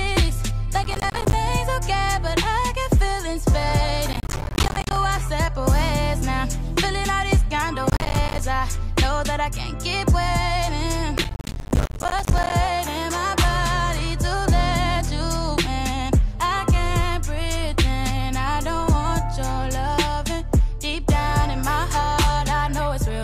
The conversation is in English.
thinking everything's okay, but